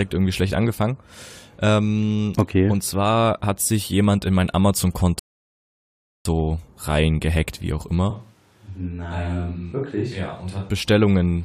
irgendwie schlecht angefangen. Ähm, okay. Und zwar hat sich jemand in mein Amazon-Konto reingehackt, wie auch immer. Nein, ähm, wirklich? Ja, und hat Bestellungen